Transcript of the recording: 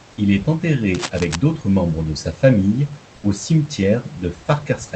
Il est enterré avec d'autres membres de sa famille au cimetière de Farkasrét.